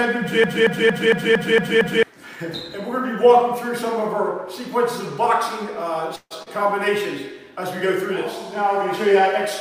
Contender Gym. and we're going to be walking through some of our sequences of boxing uh, combinations as we go through this. Now we're going to show you how to execute